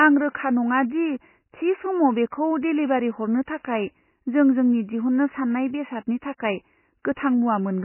आं रोखा नङा दि थि समाव बेखौ डेलिभारि हरनो थाखाय जों जोंनि दिहुननो साननाय बेसादनि थाखाय गोथां मुवा मोनगोन